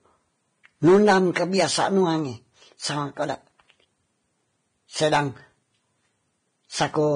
nunang kebiasaan nuange saang kedak sedang sako